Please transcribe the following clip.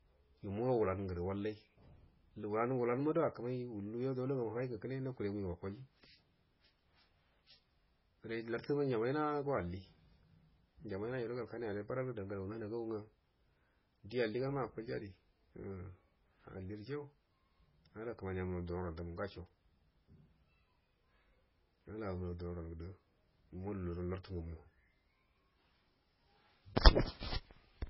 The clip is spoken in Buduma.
yumuro wulan nguru wallai nguru wanu wulannu mado akumai yo daula ngamu higai nga kune na kuremu yuwa re larturu njamaina go alli njamaina yudo gal kanaiyalai bural du an galagu nanagagu nga al alliganma akulyari um alliru jan ala kumani amunau dunoran daku ngashe ala agai dunonau gudu mu lumau lulunan lartu ngamu yu.